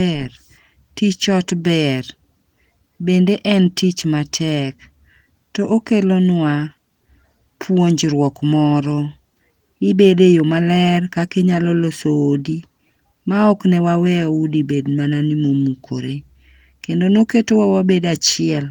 Tich ot ber bende en tich matek to okelonwa puonjruok moro. Ibedo e yoo maler kaka inyalo loso odi maok ne wawe udi bed mana ma omukore. Kendo ne oketo wabedo achiel